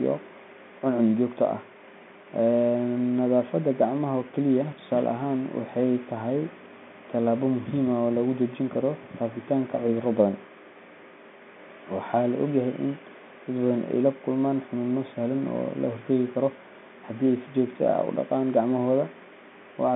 iyo cuncun joogto ah. Nadaafadda gacmaha oo keliya, tusaale ahaan, waxay tahay talaabo muhiim ah oo lagu joojin karo faafitaanka cudurro badan. Waxaa la og yahay in dad badan ay la kulmaan xanuunno sahlan oo laga hortagi karo haddii ay si joogto ah u dhaqaan gacmahooda, u